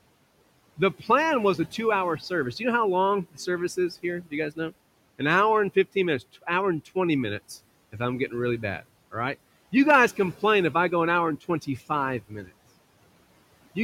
the plan was a two hour service. Do you know how long the service is here? Do you guys know? An hour and 15 minutes, hour and 20 minutes if I'm getting really bad, all right? You guys complain if I go an hour and 25 minutes. You